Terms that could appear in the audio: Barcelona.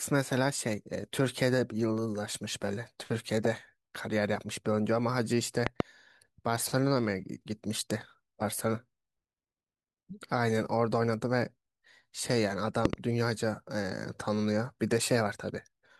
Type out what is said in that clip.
mesela şey e, Türkiye'de bir yıldızlaşmış böyle. Türkiye'de kariyer yapmış bir oyuncu ama Hacı işte Barcelona'ya mı gitmişti. Barcelona. Aynen orada oynadı ve şey yani adam dünyaca e, tanınıyor. Bir de şey var tabii.